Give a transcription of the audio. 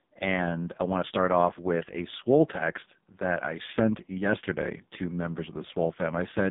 And I want to start off with a Swole text that I sent yesterday to members of the Swole fam. I said,